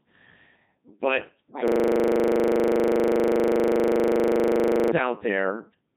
But the out there,